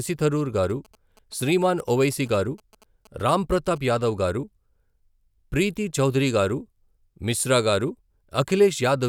శశి థరూర్ గారు, శ్రీమాన్ ఒవైసీ గారు, రాంప్రతాప్ యాదవ్ గారు, ప్రీతి చౌధరీ గారు, మిశ్రా గారు, అఖిలేశ్ యాదవ్